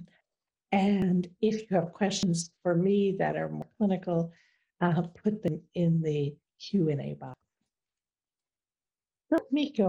and if you have questions for me that are more clinical, I'll put them in the Q&A box. So let me go